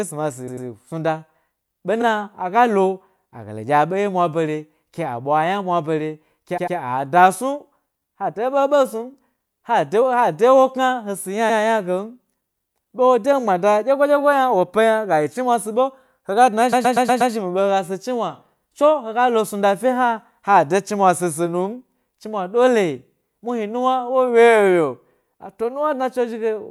christmasi snuda ɓena a ga lo he ga lo ɗye aɓe wye mwabere ke a ɓwa yna mwabere ke ha dasnu ha de ɓe ɓe gnu m, ha de wo dewo kna he si yna ge m, ɓe wode mi gbmada ɗyegoyi-ɗyegoyi wo pee yna ga yi chnimwa tso he ga dna to snuda fe hna ha de chnimwa sisi num, chnimwa ɗole, muhni nuwna wo wyo-wyo a to nuwaa e dnatso zhi ge